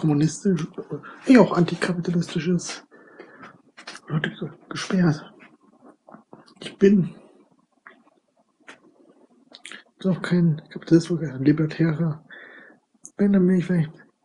antikommunistisch oder äh, eh auch antikapitalistisch ist, Leute gesperrt. Ich bin bin auch kein Kapitalist, libertärer Benjamin, ich will